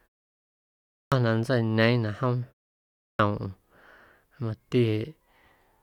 na nntseiñeeⁿ na jom ñejnoomꞌm mati jeꞌ